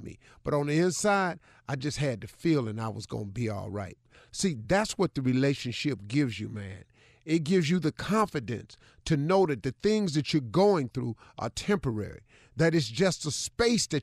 me, but on the inside, I just had the feeling I was going to be all right. See, that's what the relationship gives you, man. It gives you the confidence to know that the things that you're going through are temporary, that it's just a space that